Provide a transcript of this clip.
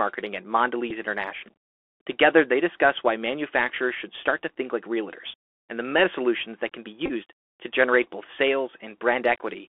Marketing at Mondelez International. Together, they discuss why manufacturers should start to think like realtors and the meta solutions that can be used to generate both sales and brand equity